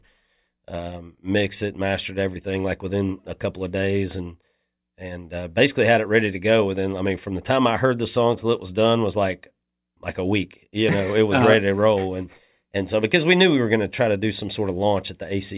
um, mix it, mastered everything like within a couple of days. And, and uh, basically had it ready to go within. I mean, from the time I heard the song till it was done was like like a week. You know, it was uh-huh. ready to roll, and and so because we knew we were going to try to do some sort of launch at the